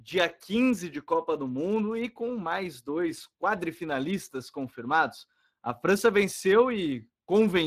dia 15 de Copa do Mundo e com mais dois quadrifinalistas confirmados. A França venceu e